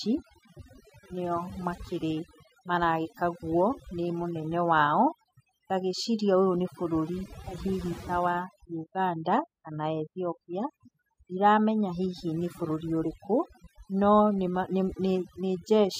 nĩo makĩrĩ maragĩkaguo nĩ mũnene wao. Ngagĩciria ũyũ nĩ bũrũri ta hihi ta wa Uganda kana Ethiopia, ndiramenya hihi nĩ bũrũri ũrĩkũ, no nĩ njeci